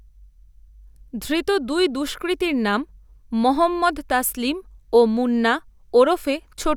ধৃত দুই দষ্কৃতীর নাম মহম্মদ তসলিম ও, মুন্না ওরফে,